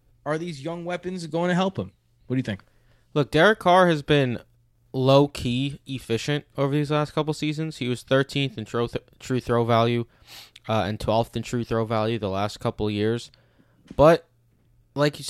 are these young weapons going to help him? What do you think? Look, Derek Carr has been low key efficient over these last couple seasons. He was 13th in true, th- true throw value uh, and 12th in true throw value the last couple years. But like you